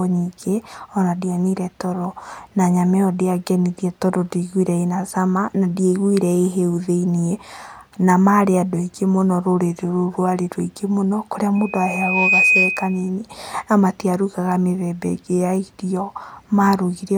nyingĩ ona ndionire toro, na nyama ĩyo ndĩangenirie tondo ndaigũire ĩna cama, na ndiaigũire ĩhĩu thĩinĩ. Na marĩ andũ aingĩ mũno, rũrĩrĩ rũu rũari rũingĩ mũno, kũrĩa mũndũ aheyagwo gacere kanini, na matiarugaga mĩthemba ĩngĩ ya irio. Marugire